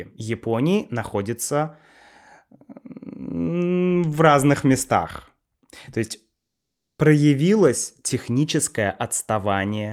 Японии находится в разных местах. То есть проявилось техническое отставание